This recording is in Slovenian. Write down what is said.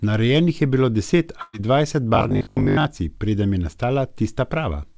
Narejenih je bilo deset ali dvajset barvnih kombinacij, preden je nastala tista prava.